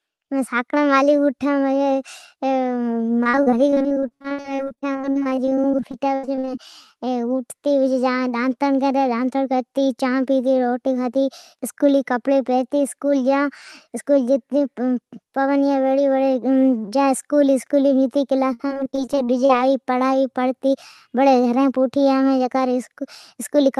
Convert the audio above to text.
مائو گھڑی گھڑی اوٹھائڑو آوی مین اوٹھے کونے ۔ اوٹھتے ڈاتڑ کرتے راٹی کھاتے اسکولی جی کپڑی پرتے اسکول جان پون یان بھیڑی پچھے کلاسامین ٹیچر ڈجی پڑھائین پچھے پوٹھے آوہن پچھے اسکولی جئ